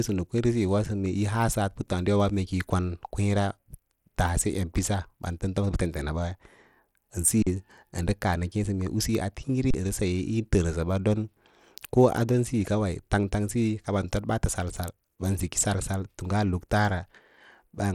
ma kweeresi yò yì haasa puttǎǎdiwa maawâ mee ki yi kon kwěěra tabe embíss ɓas tən fomsə ten te na ba ən síyo əndə kaa usu nə keẽsə ən saye yi təənəɓa ko don síyo kawâ tang tang siyi ka baɗ toɗ ɓaatə salsal ən siki sal sal tungga luktars